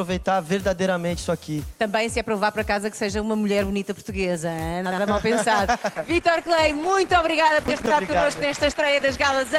aproveitar verdadeiramente isso aqui. Também se aprovar para casa que seja uma mulher bonita portuguesa, hein? nada mal pensado. Vitor Clay, muito obrigada por ter estado connosco nesta estreia das galas